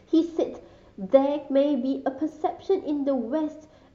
he said there may be a perception in the West